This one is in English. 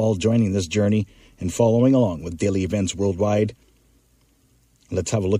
all joining this journey and following along with daily events worldwide. Let's have a look